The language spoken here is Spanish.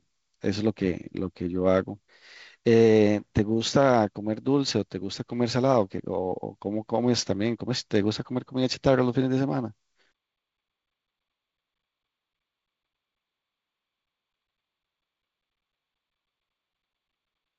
eso es lo que, lo que yo hago. Eh, ¿te gusta comer dulce o te gusta comer salado? ¿Qué- o, o cómo comes también? ¿Cómo es- te gusta comer comida chatarra los fines de semana?